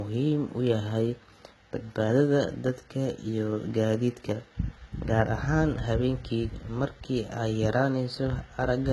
muhiim u yahay badbaadada dadka iyo gaadiidka, gaar ahaan habeenkii marka ay yaraanayso aragga